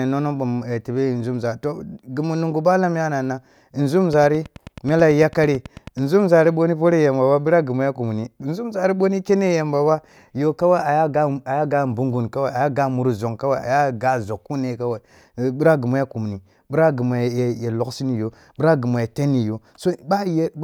nona mbom zumza, to ghimu nungu balam yana na, nzumzari mele yakkare, nzumzari ъo ni pore yamba ba ъira ghimu ya kumni, nzumza ri bo ni kene yamba ba, yo kawai ayaga a yaga mbugghun kawai aya ga muri zong kawai, a ya ga zakkun ne kawai bira ghi ya kumni, ъira ghi ma mu ya luksiniyo, bira ghi ya tenniyo, so, ъa yo